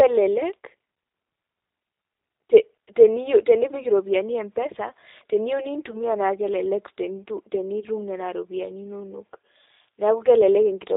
kelelek tenepik iropiyiani mpesa teniyieu nintumiya naa kelelek, tenenitum nena ropiyiani inonok. Neeku kelelek enkitayunoto